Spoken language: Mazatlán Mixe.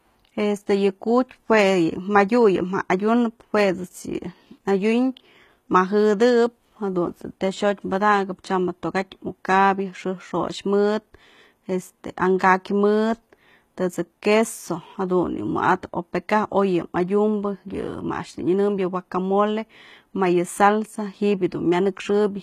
Este yë ku'utpyë jue yë madyu yë mja adyünëp, jue ëjt's yë adyun, majëtëp jadunt's tëxotyë padakap, tyam tokatyë muk kapyë xë'ëjk xo'ox mëd este an ka'akyë mëd, tët'së jë queso jadun yë wa'atëp, pakaj oy yë mëdyumbë yë mejk a'ax dun nyënëmbyë huacamole, yë salsa ji'ib dun myënëkxëbyë